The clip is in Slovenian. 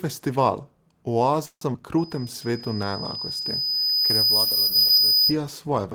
festival, oaza krutem svetu neenakosti, kjer je vladala demokracija svoje